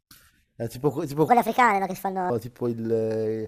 È tipo, que- tipo quelle africane, no? Che si fanno tipo il... eh,